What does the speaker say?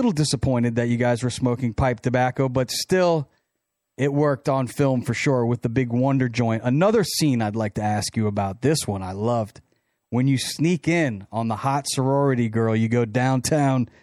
disappointed that you guys were smoking pipe tobacco, but still, it worked on film for sure with the big wonder joint. Another scene I'd like to ask you about. This one I loved. When you sneak in on the hot sorority girl, you go downtown